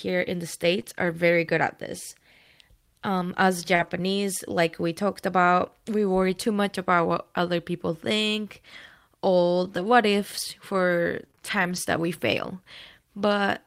here in the States are very good at this. um, as Japanese, like we talked about, we worry too much about what other people think, all the what ifs for times that we fail. But